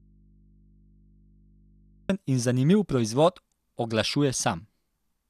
in zanimiv proizvod oglašuje sam.